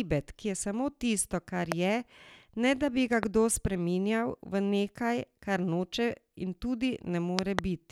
Tibet, ki je samo tisto, kar je, ne da bi ga kdo spreminjal v nekaj, kar noče in tudi ne more biti.